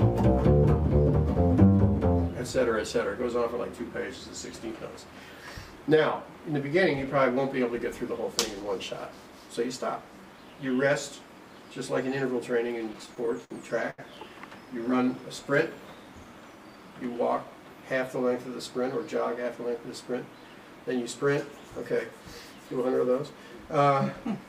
cetera, et cetera. It goes on for like two pages and 16 notes. Now, in the beginning, you probably won't be able to get through the whole thing in one shot. So you stop. You rest, just like in interval training in sports and track. You run a sprint. You walk half the length of the sprint or jog half the length of the sprint. Then you sprint. Okay, do 100 of those. Uh,